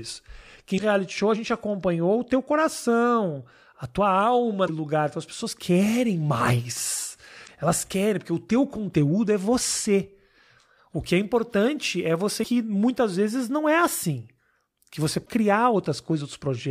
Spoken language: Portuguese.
disso. Quem reality show, a gente acompanhou o teu coração, a tua alma lugar. Então as pessoas querem mais. Elas querem, porque o teu conteúdo é você. O que é importante é você que muitas vezes não é assim. Que você criar outras coisas, outros projetos,